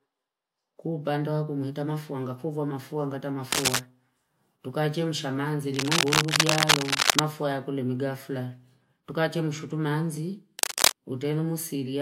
kupande wakunita mafua ngakung'ata mafua tukachemsha amzi mungulu kufyalo mafua yako ni mugafla tukachemshi tu mi manzi utelumu silia